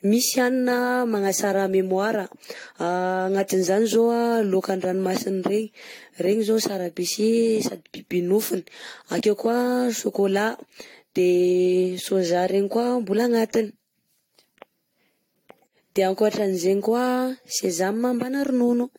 Misy hanina magnatsara memoira: agnatin'ny zany zao laoka an-dranomasina regny regny zao sara by sy sady bibi nofony, akeo koà saokaola, de soja regny koà mbola agnatiny, de ankoatran'zegny koà sésame mbana ronono.